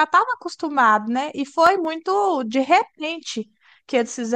estava acostumado, né? E foi muito de repente que eles fizeram